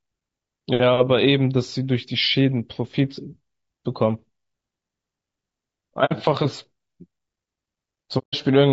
ja, aber eben, dass sie durch die Schäden Profit bekommen. Einfaches, zum Beispiel irgendein